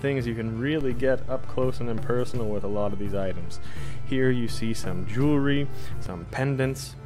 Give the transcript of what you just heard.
things. You can really get up close and impersonal with a lot of these items. Here you see some jewelry, some pendants,